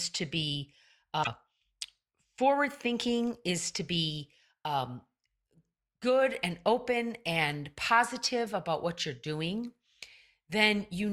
to be uh, forward thinking is to be um, good and open and positive about what you're doing, then you